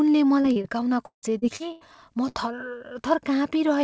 उनले मलाई हिर्काउन खोजेदेखि म थरथर काँपिरहेको